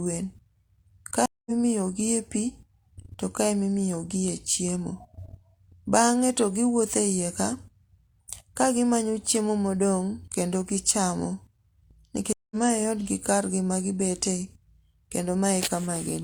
gwen. Kae imiyo gi e pi, to kae emi miyogie chiemo. Bang’e to giwuothe iye ka, kagi manyo chiemo modong’ kendo gichamo, nikech mae e odgi kargi magibete kendo mae e kama gi